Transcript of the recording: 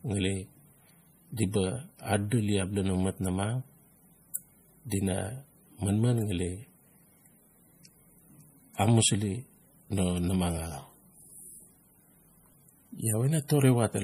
ngali di ba adodoli abala mat namang di na manman ngali amusili no namang axau. Ia we na tore watala